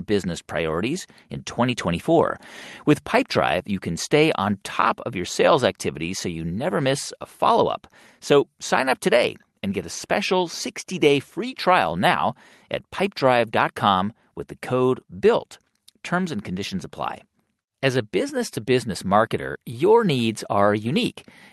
business priorities in 2024. With Pipedrive, you can stay on top of your sales activities so you never miss a follow up. So sign up today and get a special 60-day free trial now at pipedrive.com with the code BUILT. Terms and conditions apply. As a business to business marketer, your needs are unique.